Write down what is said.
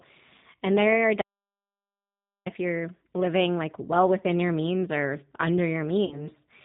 And there are if you're living like well within your means or under your means.